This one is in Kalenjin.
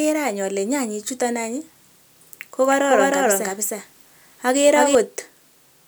okere aany olee nyanyi chuton any ko kororon kabisaa okere akot